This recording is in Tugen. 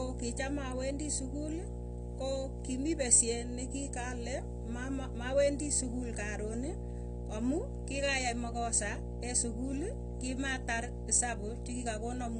kicham awendi sukuli, koo kimii pesyet nekikale mawendi sukuli karon amu kikayai makosa eng sukul kimatar hesabuk chekikakona